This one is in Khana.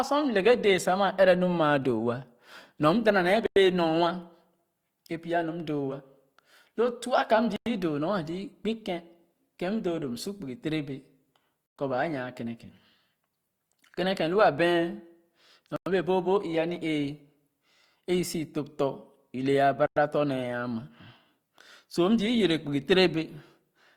sor m leghe dee sa maa ɛrɛ nu maa doo ah nyor dana nee bee nor e pya nu m doo lo tuah ka m zu doo nor a zu gbu kèn kèn m doo doo m su kpugi ture bee kɔ baa nyaa kene-ken kenekèn m aben nyor bee boobo ii a ni ɛɛ e osu top tɔ̃ ille a bara tɔ̃ nee aa ma so m zu yɛrɛ kpugu ture bɛ